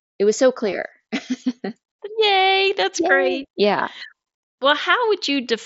It was so clear. Yay, that's Yay. great. Yeah. Well, how would you